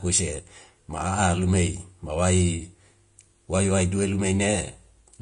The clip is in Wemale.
akuise ma'a lumei wa wai, wai wai du elu mei ne